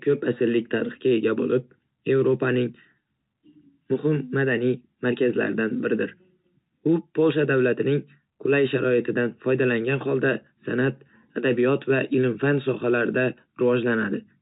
ko'p asrlik tarixga ega bo'lib, Yevropaning muhim madaniy markazlaridan biridir. U Polsha davlatining qulay sharoitidan foydalangan holda, san'at, adabiyot va ilm-fan sohalarida rivojlanadi.